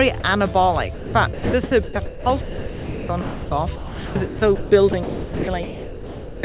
anabolic. In fact, with this herb, you have to pulse it three weeks on a week off because it's so building and stimulating. If